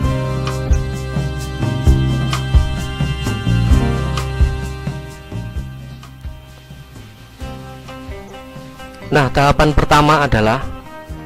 Nah, tahapan pertama adalah